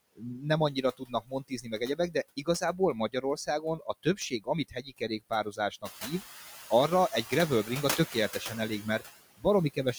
nem annyira tudnak montizni meg egyebek, de igazából Magyarországon a többség, amit hegyi kerékpározásnak hív, arra egy gravel bringa tökéletesen elég, mert baromi kevesen